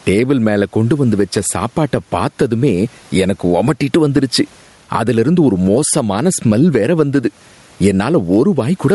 Table மேல கொண்டு வந்து வச்ச சாப்பாட்ட பார்த்ததுமே எனக்கு உமட்டிட்டு வந்துருச்சு. அதுல இருந்து ஒரு மோசமான ஸ்மெல் வேற வந்தது, என்னால ஒரு வாய் கூட